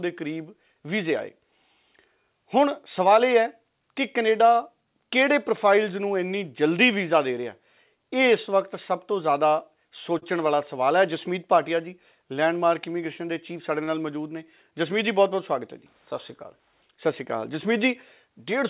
ਦੇ ਕਰੀਬ ਵੀਜ਼ੇ ਆਏ ਹੁਣ ਸਵਾਲ ਇਹ ਹੈ ਕਿ ਕੈਨੇਡਾ ਕਿਹੜੇ ਪ੍ਰੋਫਾਈਲਸ ਨੂੰ ਇੰਨੀ ਜਲਦੀ ਵੀਜ਼ਾ ਦੇ ਰਿਹਾ ਇਹ ਇਸ ਵਕਤ ਸਭ ਤੋਂ ਜ਼ਿਆਦਾ ਸੋਚਣ ਵਾਲਾ ਸਵਾਲ ਹੈ ਜਸਮੀਤ ਭਾਟਿਆ ਜੀ ਲੈਂਡਮਾਰਕ ਇਮੀਗ੍ਰੇਸ਼ਨ ਦੇ ਚੀਫ ਸਾਡੇ ਨਾਲ ਮੌਜੂਦ ਨੇ ਜਸਮੀਤ ਜੀ ਬਹੁਤ ਬਹੁਤ ਸਵਾਗਤ ਹੈ ਜੀ ਸਤਿ ਸ਼੍ਰੀ ਅਕਾਲ ਸਤਿ ਸ਼੍ਰੀ ਅਕਾਲ ਜਸਮੀਤ ਜੀ 150